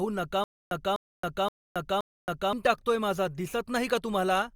नका पिन टाकतोय माझा, दिसत नाही का तुम्हाला?